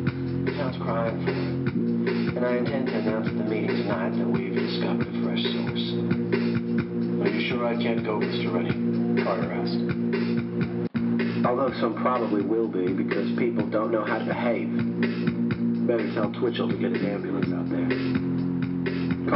protest. town's crying for me, and I intend to announce at the meeting tonight that we've discovered a fresh source. Are you sure I can't go, Mr. Rennie? Carter asked. Although some probably will be because people don't know how to behave. Better tell Twitchell to get an ambulance out there.